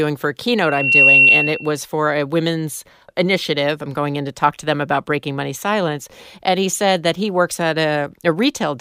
for a keynote I'm doing, and it was for a women's initiative. I'm going in to talk to them about breaking money silence. And he said that he works at a, a retail